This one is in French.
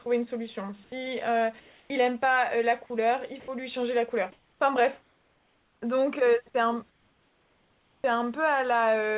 trouver une solution. Si euh, il aime pas euh, la couleur, il faut lui changer la couleur. Enfin bref, donc euh, c'est un T'es un peu à la,